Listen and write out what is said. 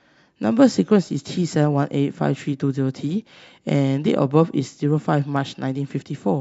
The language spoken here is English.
number sequence is T seven one eight five three two zero T and date of birth is zero five March nineteen fifty four